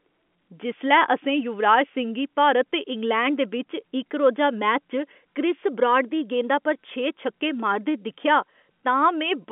जिसलै असें युवराज सिंह गी भारत ते इंग्लैंड दे बिच्च इक रोजा मैच च क्रिस ब्राड दी गेंदा पर छे छक्के मारदे दिक्खेआ तां में